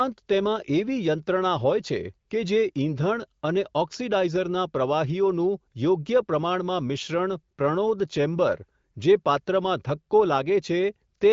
તેમાં એવી યંત્રણા હોય છે, કે જે ઇંધણ અને ઓકિસડાઇઝરના પ્રવાહીઓનું યોગ્ય પ્રમાણમાં મિશ્રણ પ્રણોદ ચેમ્બર, જે પાત્રમાં ધક્કો લાગે છે